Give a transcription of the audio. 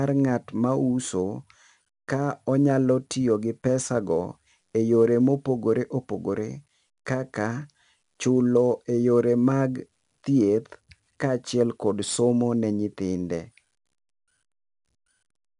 ng'at mauso ka onyalo tiyo gi pesago e yore mopogore opogore. Kaka chulo eyore mag thieth kaachiel kod somo ne nyithinde.